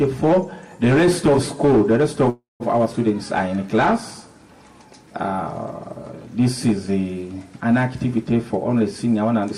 The rest of school, the rest of our students are in class. Uh, this is a, uh, an activity for only senior one and